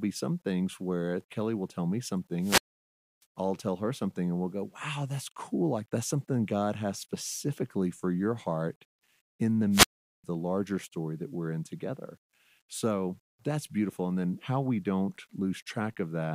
be some things where Kelly will tell me something I'll tell her something and we'll go, wow, that's cool. Like that's something God has specifically for your heart in the the larger story that we're in together. So that's beautiful. And then how we don't lose track of that.